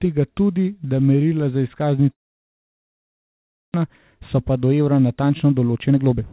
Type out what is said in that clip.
ga tudi, da merila za izkaznico so pa do evra natančno določene globe.